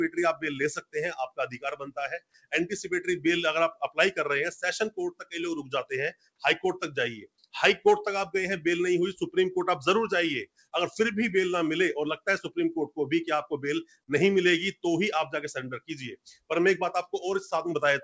आप बेल ले सकते हैं आपका अधिकार बनता है एंटीसिपेटरी बेल अगर आप अप्लाई कर रहे हैं सेशन कोर्ट तक कई लोग रुक जाते हैं हाई कोर्ट तक जाइए हाई कोर्ट तक आप गए हैं बेल नहीं हुई सुप्रीम कोर्ट आप ज़रूर जाइए अगर फिर भी बेल ना मिले और लगता है सुप्रीम कोर्ट को भी कि आपको बेल नहीं मिलेगी तो ही आप जाके सरेंडर कीजिए पर पर मैं एक बात आपको और साथ में बता देता